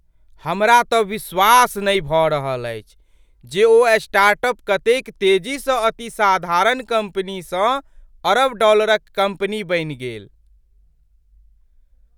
हमरा तँ विश्वास नहि भऽ रहल अछि जे ओ स्टार्टअप कतेक तेजीसँ अति साधारण कम्पनीसँ अरब डॉलरक कम्पनी बनि गेल।